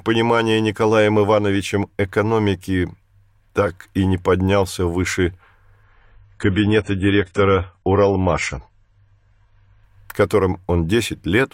понимания Николаем Ивановичем экономики так и не поднялся выше кабинета директора «Уралмаша», которым он 10 лет